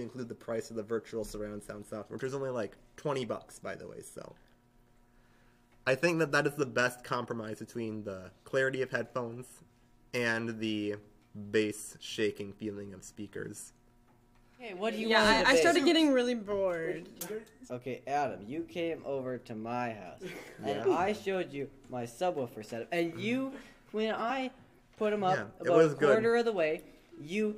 include the price of the virtual surround sound software, which is only like 20 bucks, by the way. So I think that that is the best compromise between the clarity of headphones and the bass shaking feeling of speakers. Hey, what do you yeah, want? Yeah, I, I started getting really bored. Okay, Adam, you came over to my house, yeah. and I showed you my subwoofer setup, and you, when I put them up yeah, about a quarter good. of the way, you